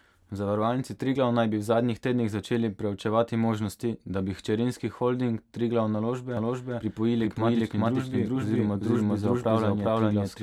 V Zavarovalnici Triglav naj bi v zadnjih tednih začeli preučevati možnosti, da bi hčerinski holding Triglav Naložbe pripojili k matični družbi oziroma družbi za upravljanje Triglav